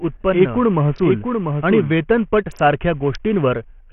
उत्पन्न, एकूण महसूल आणि वेतनपट सारख्या गोष्टींवर